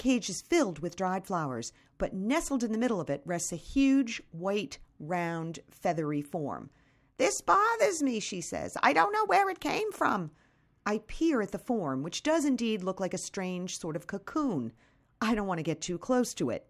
cage is filled with dried flowers, but nestled in the middle of it rests a huge, white, round, feathery form. This bothers me, she says. I don't know where it came from. I peer at the form, which does indeed look like a strange sort of cocoon. I don't want to get too close to it.